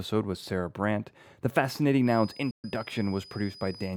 episode was Sarah Brandt. The Fascinating Nouns introduction was produced by Daniel